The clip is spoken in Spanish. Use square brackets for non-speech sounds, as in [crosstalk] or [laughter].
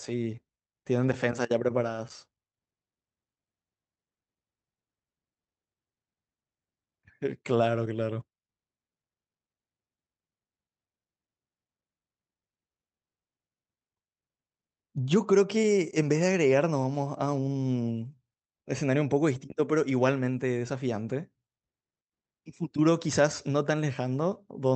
así. Tienen defensas ya preparadas. [laughs] Claro, claro. Yo creo que en vez de agregar, nos vamos a un escenario un poco distinto, pero igualmente desafiante. Un futuro quizás no tan lejano,